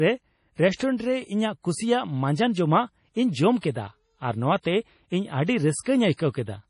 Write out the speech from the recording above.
ᱨᱮ ᱨᱮᱥᱴᱳᱨᱮᱱᱴ ᱨᱮ ᱤᱧᱟᱹᱜ ᱠᱩᱥᱤᱭᱟᱜ ᱢᱟᱸᱡᱟᱱ ᱡᱚᱢᱟᱜ ᱤᱧ ᱡᱚᱢ ᱠᱮᱫᱟ, ᱟᱨ ᱱᱚᱶᱟᱛᱮ ᱤᱧ ᱟᱹᱰᱤ ᱨᱟᱹᱥᱠᱟᱹᱧ ᱟᱹᱭᱠᱟᱹᱣ ᱠᱮᱫᱟ ᱾